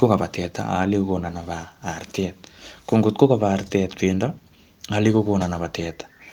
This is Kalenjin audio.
kaba teta, aleji kokona nebo artet. Ko ngotko kobo artet pendo, alenji kokona nebo teta.